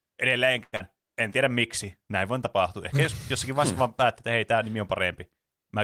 Edelleenkään, en tiedä miksi, näin voi tapahtua. Ehkä jos, jossakin vaiheessa hmm. vaan päätti, että hei, tämä nimi on parempi. Mä